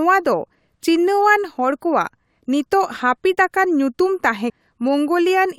ᱱᱚᱣᱟ ᱫᱚ ᱪᱤᱱᱦᱟᱹᱣᱟᱱ ᱦᱚᱲ ᱠᱚᱣᱟᱜ ᱱᱤᱛ ᱦᱟᱹᱯᱤᱫ ᱟᱠᱟᱱ ᱧᱩᱛᱩᱢ ᱛᱟᱦᱮᱸ 'ᱢᱳᱝᱜᱳᱞᱤᱭᱟᱱ